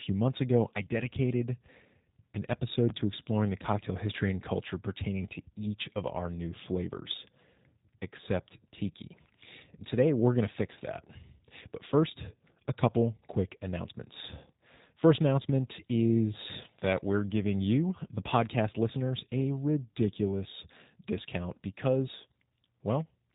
few months ago, I dedicated an episode to exploring the cocktail history and culture pertaining to each of our new flavors, except tiki. And today we're going to fix that. But first, a couple quick announcements. First announcement is that we're giving you, the podcast listeners, a ridiculous discount because, well,